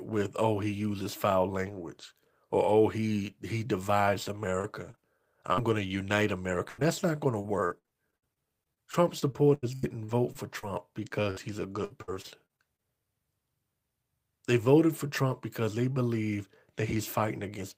with, oh, he uses foul language or, oh, he, he divides America. I'm going to unite America. That's not going to work. Trump supporters didn't vote for Trump because he's a good person. They voted for Trump because they believe that he's fighting against